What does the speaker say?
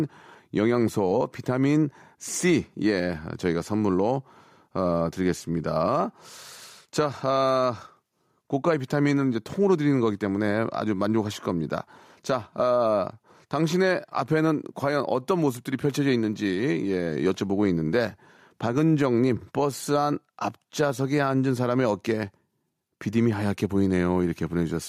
영양소 비타민 C 예 저희가 선물로 어, 드리겠습니다. 자 아, 고가의 비타민은 이제 통으로 드리는 거기 때문에 아주 만족하실 겁니다. 자 아, 당신의 앞에는 과연 어떤 모습들이 펼쳐져 있는지 예, 여쭤보고 있는데 박은정님 버스 안 앞좌석에 앉은 사람의 어깨 비듬이 하얗게 보이네요 이렇게 보내주셨습니다.